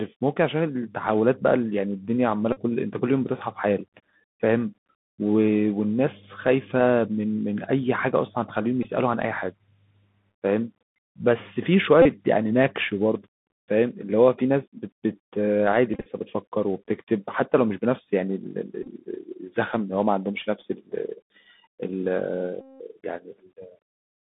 عارف ممكن عشان التحولات بقى اللي يعني الدنيا عماله كل انت كل يوم بتصحى في حال فاهم و... والناس خايفه من من اي حاجه اصلا هتخليهم يسالوا عن اي حاجه فاهم بس في شويه يعني نكش برضه فاهم اللي هو في ناس بت, بت آه، عادي لسه بتفكر وبتكتب حتى لو مش بنفس يعني ال- ال- ال- الزخم اللي هو ما عندهمش نفس ال- يعني